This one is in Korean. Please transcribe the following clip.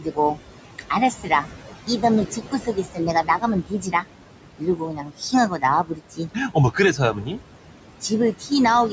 있어가지고 알았으라 이놈의 집구석에 있어 내가 나가면 되지라 이러고 그냥 슝하고 나와버렸지. 어머 그래서요 어머님? 집을 티 나오긴